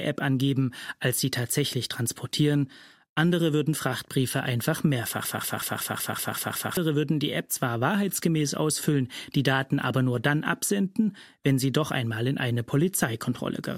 App angeben, als sie tatsächlich transportieren, andere würden Frachtbriefe einfach mehrfach andere würden die App zwar wahrheitsgemäß ausfüllen, die Daten aber nur dann absenden, wenn sie doch einmal in eine Polizeikontrolle